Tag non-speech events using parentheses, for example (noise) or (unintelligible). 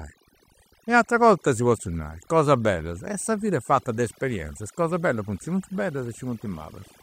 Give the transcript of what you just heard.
E ateras cosas ita si (unintelligible) nai, cosas bellas, e sa vida est fata de esperienzas, cosas bellas nci funt, nci funt i' bellas e nci funt i' malas.